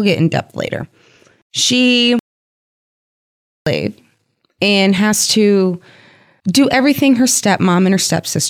get in depth later. She slave and has to do everything her stepmom and her stepsisters